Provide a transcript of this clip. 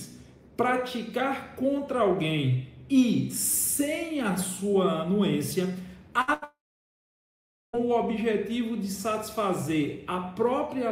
praticar contra alguém e sem a sua anuência ato com o objetivo de satisfazer a própria